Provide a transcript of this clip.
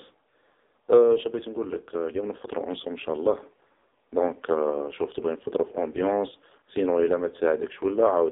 ؟ شا بغيت نقولك اليوم نفطرو اونصومبل نشاء الله, دونك تبغي نفطرو في اونبيونص سينون ادا ما تساعدكش و لا